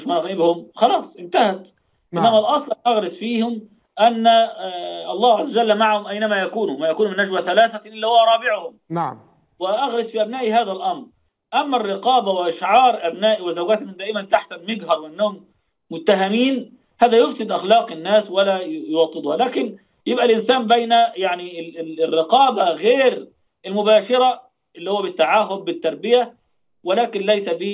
مش مراقبهم خلاص انتهت نعم. إنما الأصل أغرس فيهم أن آه، الله عز وجل معهم أينما يكونوا ما يكون من نجوى ثلاثة إلا هو رابعهم نعم وأغرس في أبنائي هذا الأمر أما الرقابة وإشعار أبنائي وزوجاتهم دائما تحت المجهر وأنهم متهمين هذا يفسد أخلاق الناس ولا يوطدها لكن يبقى الإنسان بين يعني الرقابة غير المباشرة اللي هو بالتعاهد بالتربية ولكن ليس